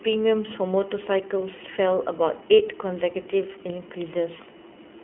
premiums for motorcycles fell about eight consecutive increases